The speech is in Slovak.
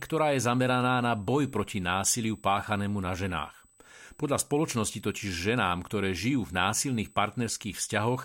ktorá je zameraná na boj proti násiliu páchanému na ženách. Podľa spoločnosti totiž ženám, ktoré žijú v násilných partnerských vzťahoch,